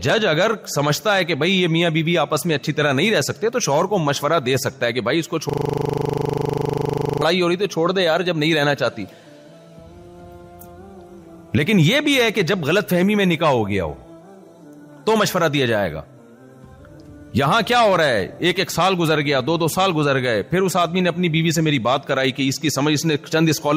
जज अगर समझता है कि भाई ये मियाँ बीवी आपस में अच्छी तरह नहीं रह सकते तो शोहर को मशवरा दे सकता है कि भाई इसको छोड़ लड़ाई हो रही तो छोड़ दे यार जब नहीं रहना चाहती लेकिन यह भी है कि जब गलत फहमी में निकाह हो गया हो तो मशवरा दिया जाएगा यहां क्या हो रहा है एक एक साल गुजर गया दो दो साल गुजर गए फिर उस आदमी ने अपनी बीवी से मेरी बात कराई कि इसकी समझ इसने चंद स्कॉलर्स